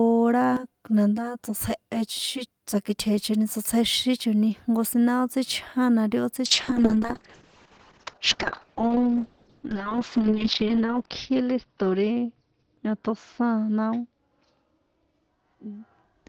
hora na ndá tsotsjehe xi tsakitsje̱hechoni tsotsjexíni jnko siná ó tsíchján ndá ti ó tsíchján na ndá xi̱kahón na o siniechoni na ó kjí lísto̱ ri niotosán a na